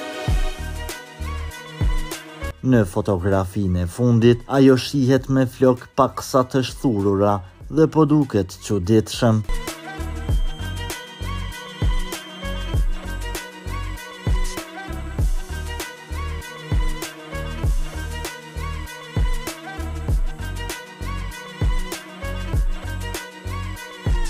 Në fotografinë e fundit, ajo shihet me flok paksa të shthurura dhe po duket që ditëshëm.